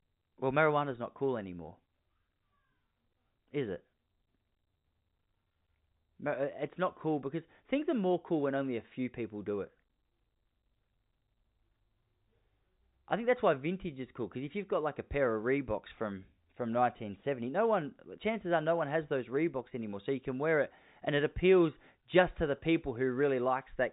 well, marijuana's not cool anymore, is it? Uh, it's not cool because things are more cool when only a few people do it. I think that's why vintage is cool because if you've got like a pair of Reeboks from from 1970, no one chances are no one has those Reeboks anymore, so you can wear it and it appeals just to the people who really likes that